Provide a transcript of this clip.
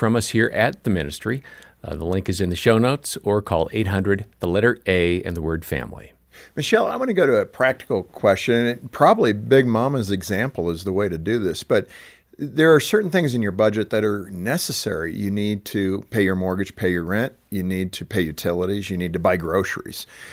from us here at the ministry. Uh, the link is in the show notes or call 800, the letter A, and the word family. Michelle, I want to go to a practical question. Probably Big Mama's example is the way to do this, but there are certain things in your budget that are necessary. You need to pay your mortgage, pay your rent, you need to pay utilities, you need to buy groceries.